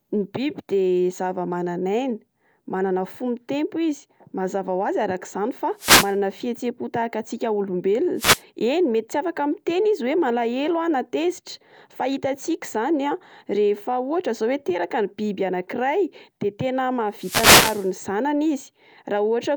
Ny biby de zava-manan'aina manana fo mitempo izy, mazava ho azy arak'izany fa manana fihetseham-po tahaka atsika olombelona. Eny mety tsy afaka miteny izy hoe malahelo aho na tezitra fa itanstika izany a rehefa ohatra zao oe teraka ny biby anak'iray de tena mavita miaro ny zanany izy, raha ohatra